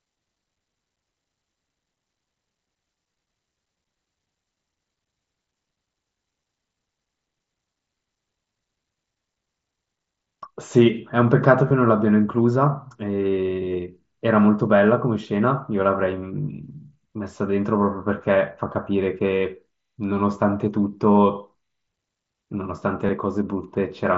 Sì, è un peccato che non l'abbiano inclusa. e Era molto bella come scena, io l'avrei mm, messa dentro proprio perché fa capire che nonostante tutto, nonostante le cose brutte, c'era